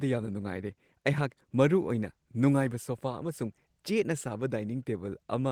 ꯌꯥꯝꯅ ꯅꯨꯡꯉꯥꯏꯔꯦ! ꯑꯩꯍꯥꯛ ꯃꯔꯨꯑꯣꯏꯅ ꯅꯨꯡꯉꯥꯏꯕ ꯁꯣꯐꯥ ꯑꯃꯁꯨꯡ ꯆꯦꯠꯅ ꯁꯥꯕ ꯗꯥꯏꯅꯤꯡ ꯇꯦꯕꯜ ꯑꯃ